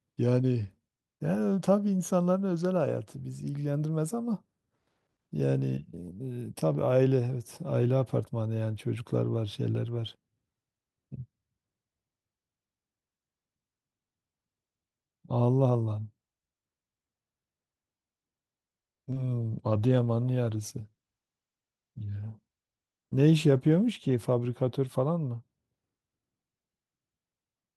Yani yani tabii insanların özel hayatı bizi ilgilendirmez ama Yani e, tabii aile evet aile apartmanı yani çocuklar var şeyler var. Allah Allah. Hmm, Adıyaman'ın yarısı. Ya. Ne iş yapıyormuş ki fabrikatör falan mı?